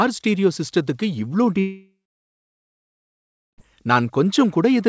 stereo சிஸ்டத்துக்கு இவ்ளோ நான் கொஞ்சம்கூட